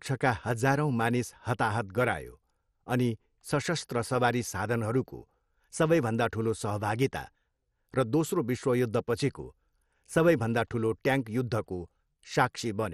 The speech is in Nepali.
पक्षका हजारौंँ मानिस हताहत गरायो अनि सशस्त्र सवारी साधनहरूको सबैभन्दा ठुलो सहभागिता र दोस्रो विश्वयुद्धपछिको सबैभन्दा ठुलो ट्याङ्क युद्धको साक्षी बन्यो।